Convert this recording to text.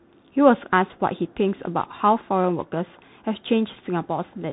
he was asked what he thinks about how foreign workers have changed Singapore's